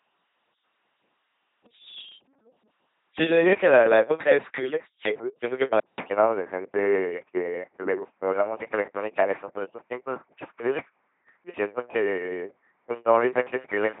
sí. Sí, yo diría que la, la época de Skrillex, siento, siento que para cualquier adolescente que, que le gustó la música electrónica en eso, por esos tiempos escuchó Skrillex y siento que justo ahorita que Skrillex